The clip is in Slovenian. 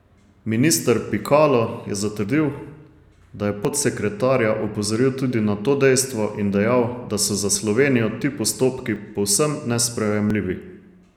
Minister Pikalo je zatrdil, da je podsekretarja opozoril tudi na to dejstvo in dejal, da so za Slovenijo ti postopki povsem nesprejemljivi.